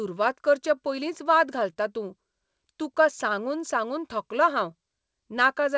सुरवात करचे पयलींच वाद घालता तूं. तुका सांगून सांगून थकलों हांव. नाका